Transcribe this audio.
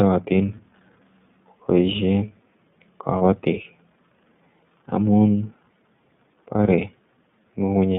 koboisien kabatik amun borei ngungunyek